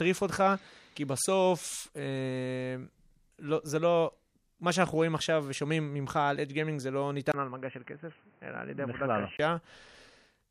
מטריף אותך, כי בסוף, אה, לא, זה לא... מה שאנחנו רואים עכשיו ושומעים ממך על אדג' גיימינג זה לא ניתן על מגע של כסף, אלא על ידי עבודה לא. קשה.